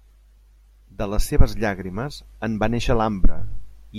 De les seves llàgrimes en va néixer l'ambre,